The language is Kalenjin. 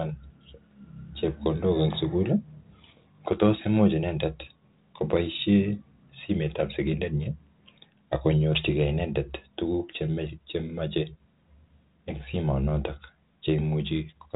chepkondok eng sukul, kotos imuch inendet koboisie simet ap sigindet nyi, akonyorchikei inendet tuguk chemache eng simot notok, che imuchi